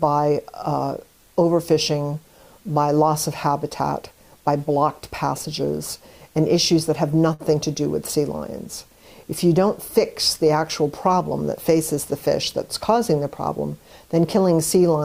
by uh, overfishing, by loss of habitat, by blocked passages, and issues that have nothing to do with sea lions. If you don't fix the actual problem that faces the fish that's causing the problem, then killing sea